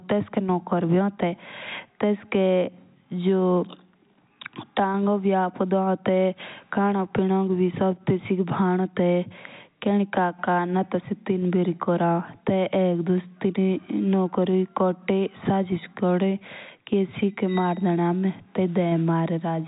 तो के नोकर भी होन ते टेस्की टैंगो भी अपु धुआँ ते।